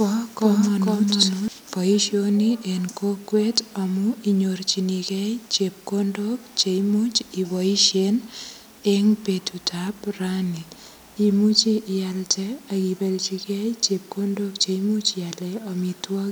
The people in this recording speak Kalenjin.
Bo kamanut boisioni en kokwet amu inyorchinigei chepkondok che imuch iboisien eng betutab rani. Imuchi ialde ak ibelchigei chepkondok che imuch ialen amitwogik